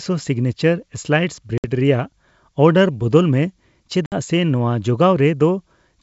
Fresho signature sliced bread ᱨᱮᱭᱟᱜ order ᱵᱚᱫᱚᱞ ᱢᱮ ᱪᱮᱫᱟᱜ ᱥᱮ ᱱᱚᱣᱟ ᱡᱚᱜᱟᱣ ᱨᱮᱫᱚ